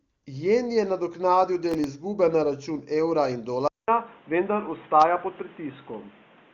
Jen je nadoknadil del izgube na račun evra in dolarja, vendar ostaja pod pritiskom.